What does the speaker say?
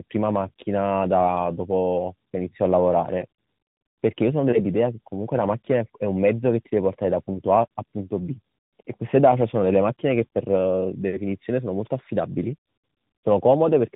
prima macchina da dopo che inizio a lavorare, perché io sono dell'idea che comunque la macchina è è un mezzo che ti deve portare da punto A a punto B. E queste Dacia sono delle macchine che per eh, definizione sono molto affidabili, sono comode perché